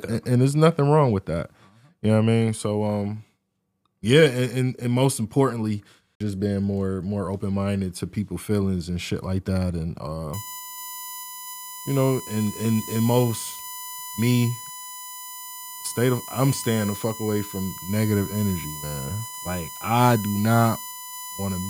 and, and there's nothing wrong with that. You know what I mean? So um, yeah, and, and, and most importantly, just being more more open minded to people feelings and shit like that, and uh, you know, and and and most me stay I'm staying the fuck away from negative energy, man. Like I do not want to be